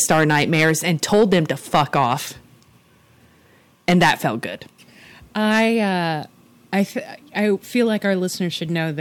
our nightmares and told them to fuck off. And that felt good. I uh I th- I feel like our listeners should know